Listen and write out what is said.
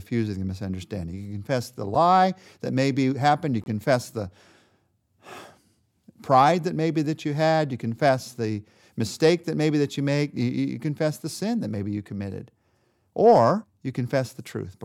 diffusing the misunderstanding. You confess the lie that maybe happened. You confess the pride that maybe that you had. You confess the mistake that maybe that you make. You, confess the sin that maybe you committed, or you confess the truth